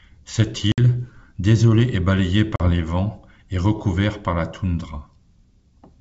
Cette île, désolée et balayée par les vents, est recouvert par la toundra.